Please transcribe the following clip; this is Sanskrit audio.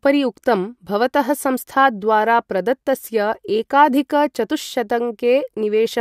उपरि उक्तं, भवतः संस्था द्वारा प्रदत्तस्य एकाधिक चतुःशतंके निवेशः